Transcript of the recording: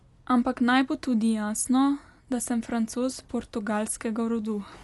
Ampak naj bo tudi jasno, da sem Francoz portugalskega rodu.